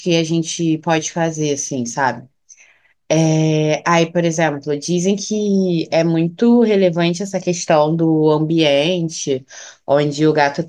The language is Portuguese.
que a gente pode fazer, assim, sabe? É, aí, por exemplo, dizem que é muito relevante essa questão do ambiente onde o gato